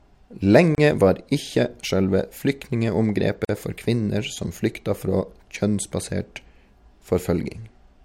Lenge var ikkje sjølve flyktninge-omgrepet for kvinner som flykta frå kjønnsbasert forfølging.